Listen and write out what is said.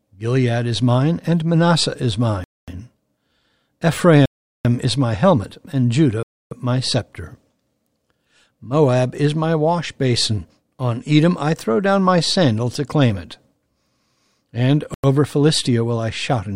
Gilead is mine, and Manasseh is mine. Ephraim is my helmet, and Judah my scepter. Moab is my wash basin. On Edom I throw down my sandal to claim it and over Philistia will I shout in